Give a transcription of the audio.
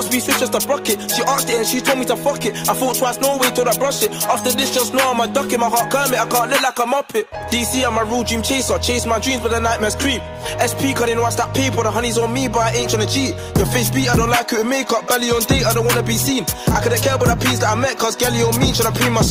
speed switch just a bucket. She asked it and she told me to fuck it. I thought twice, no way till I brush it. After this, just know I'm a duck in my heart, Kermit. I can't look like a muppet. DC, I'm a real dream chaser. Chase my dreams, but the nightmares creep. SP, cause they know I stack paper. The honey's on me, but I ain't tryna cheat. Your face beat, I don't like it with makeup. Belly on date, I don't wanna be seen. I couldn't care about the peas that I met, cause galley on me, tryna pee my